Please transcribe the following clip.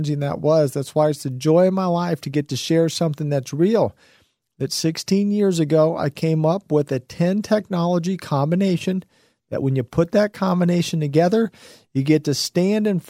that was. That's why it's the joy of my life to get to share something that's real that 16 years ago I came up with a 10 technology combination that when you put that combination together, you get to stand in